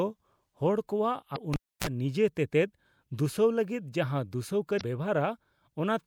ᱦᱚᱲ ᱠᱚᱣᱟᱜ ᱟᱨ ᱩᱝᱠᱩᱣᱟᱜ ᱱᱤᱡᱟᱹ ᱛᱮᱛᱮᱫ ᱥᱩᱥᱟᱹᱣ ᱞᱟᱹᱜᱤᱫ ᱡᱟᱦᱟ ᱫᱩᱥᱱᱟᱹᱣ ᱠᱟᱹᱨᱤ ᱵᱮᱵᱚᱦᱟᱨᱼᱟ ᱚᱱᱟᱛᱮ